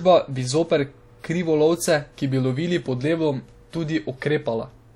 bi zoper krivolovce, ki bi lovili pod ledom, tudi ukrepala.